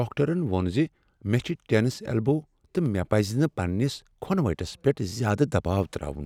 ڈاکٹرن ووٚن ز مےٚ چھےٚ ٹینس ایلبو تہٕ مےٚ پزِ نہٕ پننِس کھۄنہٕ وٹس پیٹھ زیادٕ دباو تراوُن